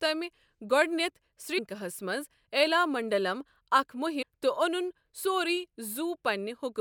تمہِ گۄڈٕنٮ۪تھ سری لنکاہس منٛز ایلا منڈلم اكھ مٗہم تہٕ اونٗن سورٕے زوٗ پنٛنہِ